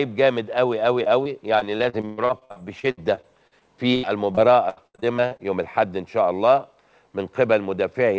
جامد قوي قوي قوي يعني لازم يراقب بشدة في المباراة القادمة يوم الحد إن شاء الله من قبل مدافعي